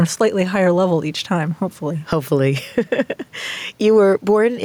a slightly higher level each time, hopefully. Hopefully. you were born